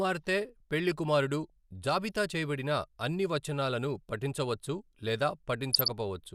పెళ్లికుమార్తె, పెళ్లికుమారుడు జాబితా చేయబడిన అన్ని వచనాలను పఠించవచ్చు లేదా పఠించకపోవచ్చు.